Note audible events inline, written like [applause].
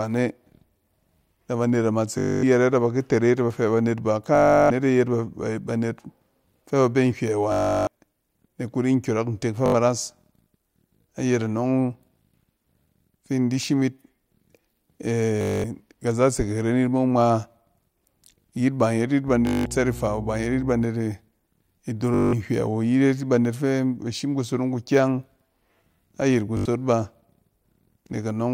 wane. Nɛ banet amatse yɛrɛt na ba ki teret na ba fɛ banet ba kai, banet e yet banet fɛ ba ni nhywɛ wane nek kuri nkyↄrↄk ntek fɛ bar as. Ayɛt anↄng wu fi in di shim yit [hesitation] kazatse ki ren yit ko ngma. Iyit ban yet yit banet itsɛf ifa wo, ba in yet yit banet idoro nhywɛ awo iyit yet yit banet fɛ ba shim kusonong kukyang ayet kusot ba nek anↄng